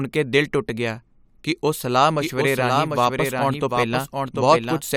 ਕੇ ਦਿਲ ਟੁੱਟ ਗਿਆ ਕਿ ਉਹ ਸਲਾਹ ਮਸ਼ਵਰੇ ਰਾਹੀਂ ਵਾਪਸ ਆਉਣ ਤੋਂ ਪਹਿਲਾਂ ਬਹੁਤ ਕੁੱਝ